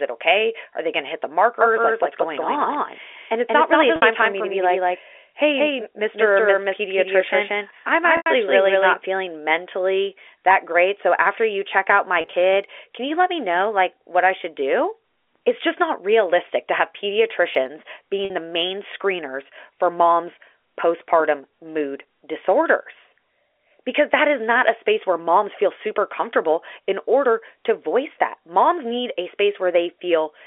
it okay? Are they going to hit the markers? Like, what's going on? And it's not really a time for me to be like, hey, Mr. or Miss Pediatrician, I'm actually really not feeling mentally that great. So after you check out my kid, can you let me know like what I should do? It's just not realistic to have pediatricians being the main screeners for mom's postpartum mood disorders because that is not a space where moms feel super comfortable in order to voice that. Moms need a space where they feel